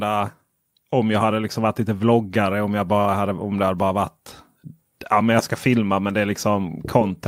om jag hade liksom varit lite vloggare. Om, jag bara hade, om det hade bara varit ja, men jag ska filma men det är liksom content